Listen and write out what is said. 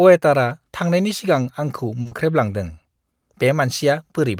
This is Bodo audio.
अवेटारआ थांनायनि सिगां आंखौ मोख्रेबलांदों। बे मानसिया